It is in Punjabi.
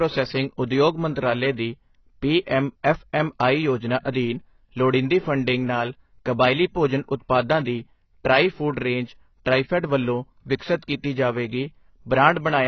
ਪ੍ਰੋਸੈਸਿੰਗ ਉਦਯੋਗ ਮੰਤਰਾਲੇ ਦੀ ਪੀਐੱਮ ਐੱਫ਼ਐੱਮਈ ਯੋਜਨਾ ਅਧੀਨ ਲੋੜੀਂਦੀ ਫ਼ੰਡਿੰਗ ਨਾਲ ਕਬਾਇਲੀ ਭੋਜਨ ਉਤਪਾਦਾਂ ਦੀ ਟ੍ਰਾਈ ਫ਼ੂਡ ਰੇਂਜ ਟ੍ਰਾਈਫ਼ੈੱਡ ਵੱਲੋਂ ਵਿਕਸਤ ਕੀਤੀ ਜਾਵੇਗੀ, ਬ੍ਰਾਂਡ ਬਣਾਇਆ